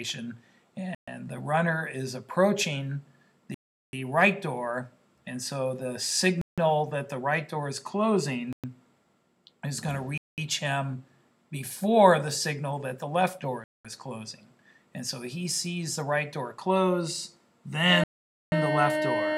And the runner is approaching the right door, and so the signal that the right door is closing is going to reach him before the signal that the left door is closing. And so he sees the right door close, then the left door.